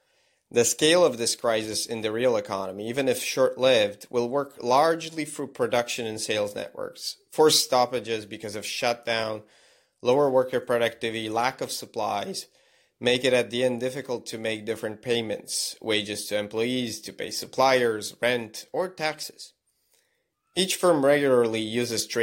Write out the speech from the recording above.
The scale of this crisis in the real economy, even if short lived, will work largely through production and sales networks, forced stoppages because of shutdown, lower worker productivity, lack of supplies, make it at the end difficult to make different payments, wages to employees, to pay suppliers, rent, or taxes. Each firm regularly uses trade